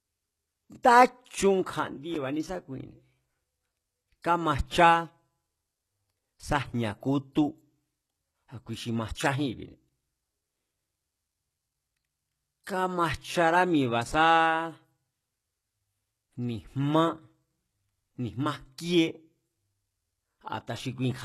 Ndá chu kja̱ndieba̱ ne̱ésákui, kamajchá sá jñá kútú, ki xi majchájín i̱bi̱, kámajcharami̱e̱ba̱ sá ni̱jmá, ni̱jmá jkíé, a̱ta xi kui